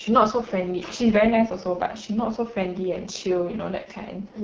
she's not so friendly she's very nice also but she's not so friendly and chill you know that kind